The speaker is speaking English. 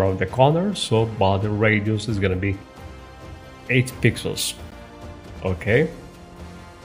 around the corner so border radius is going to be 8 pixels okay